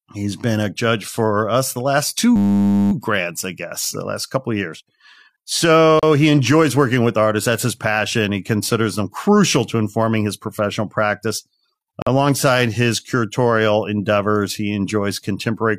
He's been a judge for us the last two grants, I guess, the last couple of years. So he enjoys working with artists. That's his passion. He considers them crucial to informing his professional practice Alongside his curatorial endeavors, he enjoys contemporary